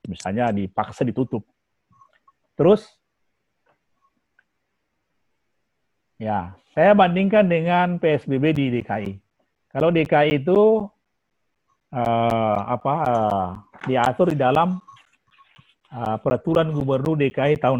Misalnya dipaksa ditutup. Terus Ya, saya bandingkan dengan PSBB di DKI. Kalau DKI itu eh, apa eh, diatur di dalam eh, peraturan gubernur DKI tahun